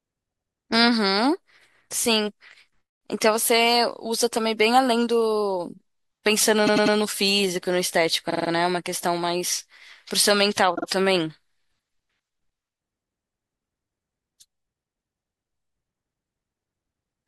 Uhum, sim. Então você usa também bem além do pensando no físico, no estético, né? É Uma questão mais pro seu mental também.